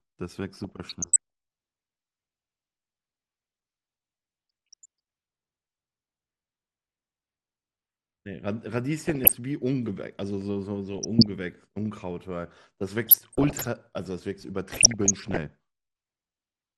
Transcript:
das wächst super schnell. Nee, Rad- Radieschen ist wie Ungewächs, also so, so, so Ungewächs, Unkraut, weil das wächst ultra, also das wächst übertrieben schnell.